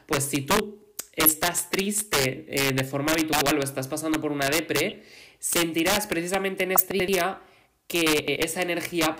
pues si tú estás triste eh, de forma habitual o estás pasando por una depresión, sentirás precisamente en este día que esa energía